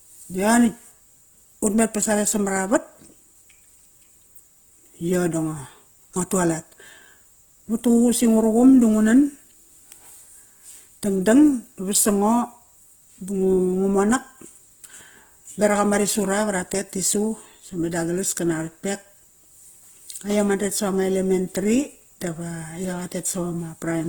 Yo nitk ut met ba sare samat avat, io da ngo tualat. Vatuququs i ngu ruqum da ngu nan. Dangdang da vasango ba ngu, ngu monak berak ama risura ve ratet tisu, e Douglas kana ratkpek. Aiom andret savama elementary dap aiqa qa tet savama primary